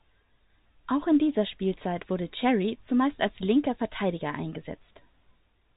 Auch in dieser Spielzeit wurde Cherry zumeist als linker Verteidiger eingesetzt.